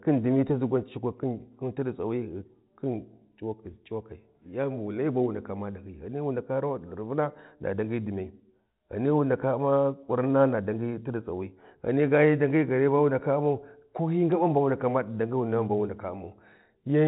khin dimi taʒa gwani cic gwan, khin ti ɗi tsawi ghu khin cuwa- cuwalai yani bu wu layi ba wu ndaka umma ɗahyi ghan wu ndaka ɗiwa rivuna na dangi dimya, ghani wu ndaka umma ƙurinna na dangi ti ɗi tsawi ghani ga hyi dagi gaari ba wu ndaka ummau ko hyi ngaɓan ba wu naka umma ɗi dangi wi nayin ba wu ndaka ummau